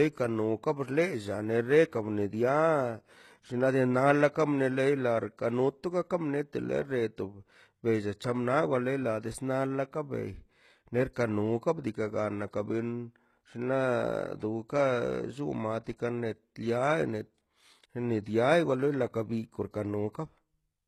naka nonka ka bxleilla dana rekan kabdia xnaꞌ la diakaꞌ kamne lei lar na ak mnotə la karnie to pchella chenaw walei da la ka bei nerka nun opka diikaꞌ nanan ka ben xinla du duka llun matica neb liane xeni dia wa lei la ka birko ka noka